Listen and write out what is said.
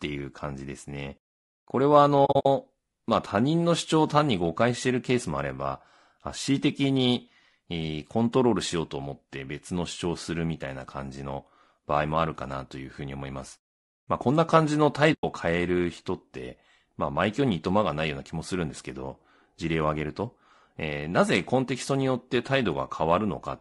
いう感じですね。これはあの、まあ他人の主張を単に誤解しているケースもあれば、恣意的にコントロールしようと思って別の主張するみたいな感じの場合もあるかなというふうに思います。まあこんな感じの態を変える人って、まあ、毎挙にいとまがないような気もするんですけど、事例を挙げると、えー、なぜコンテキストによって態度が変わるのかっ